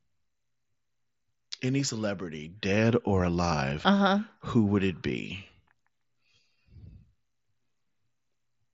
Any celebrity, dead or alive, uh-huh. who would it be?